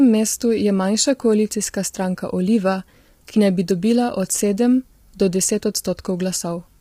mestu je manjša koalicijska stranka Oliva, ki naj bi dobila od sedem do deset odstotkov glasov.